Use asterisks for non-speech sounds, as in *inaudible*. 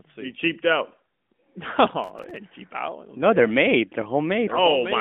let's see. He cheaped out. *laughs* No, they cheap out. No, they're made. They're homemade. They're oh homemade.